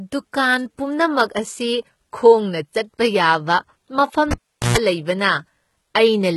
ꯗꯨꯀꯥꯟ ꯄꯨꯝꯅꯃꯛ ꯑꯁꯤ ꯈꯣꯡꯅ ꯆꯠꯄ ꯌꯥꯕ ꯃꯐꯝꯁꯤꯡꯗ ꯂꯩꯕꯅ ꯑꯩꯅ